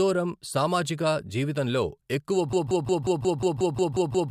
మిజోరం సామాజిక జీవితంలో ఎక్కువ